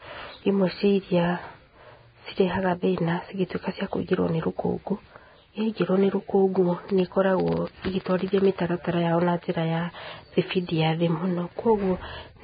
imwe cia iria cirehaga thĩna cingĩ tuĩka cia kũingĩrwo nĩ rũkũngũ. Ya ingĩrwo nĩ rũkũngũ nĩ ĩkoragwo ĩgĩtwarithia mũtaratara wayo na njĩra ya speed thĩ mũno, kwoguo,